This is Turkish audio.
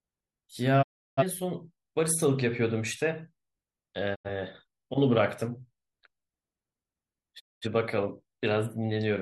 Ya en son baristalık yapıyordum işte. Ee, onu bıraktım. Şimdi bakalım. Biraz dinleniyorum